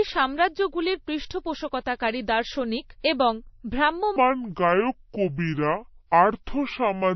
সাম্রাজ্যগুলির পৃষ্ঠপোষকতাকারী দার্শনিক এবং ভ্রাম্যমান গায়ক কবিরা আর্থবসামাজিক